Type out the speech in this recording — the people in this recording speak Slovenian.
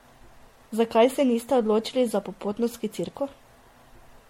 Zakaj se niste odločili za popotno skicirko?